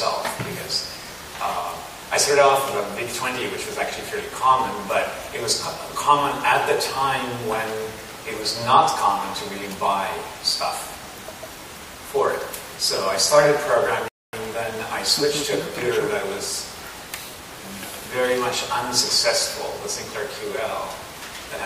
yourself because um, I started off with a VIC-20, which was actually fairly common, but it was co common at the time when it was not common to really buy stuff for it. So I started programming, then I switched to a computer that was very much unsuccessful, the Sinclair QL, that